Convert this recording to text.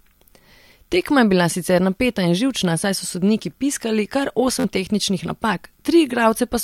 Tekma je bila sicer napeta in živčna, saj so sodniki piskali kar osem tehničnih napak, tri igralce pa